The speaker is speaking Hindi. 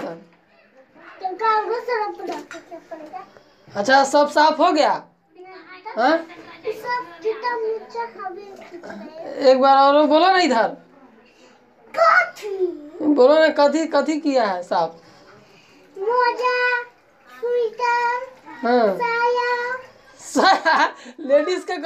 था अच्छा सब साफ हो गया हाँ? एक बार और बोलो ना इधर बोलो ना कथी कथी किया है साफ मोजा स्वेटर हाँ लेडीज का